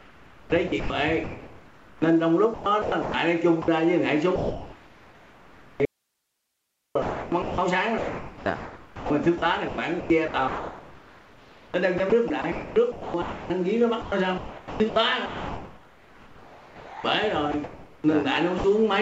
đấy chị huệ nên trong lúc đó đó thằng đại nó chung ra với ngại súng thì rồi nó bắn pháo sáng rồi dạ đội thứ tá này quản ghe tàu nó đang dám rước đại rước đoạn qua trực thanh kiến nó bắt nó sao nó thiếu tá bể rồi nên dạ. đại nó xuống máy